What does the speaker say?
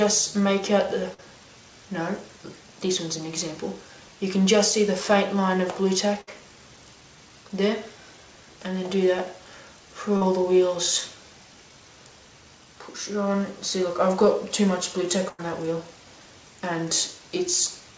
just make out the, no, this one's an example. You can just see the faint line of blue tack there and then do that for all the wheels. Push it on, see look I've got too much blue tack on that wheel and it's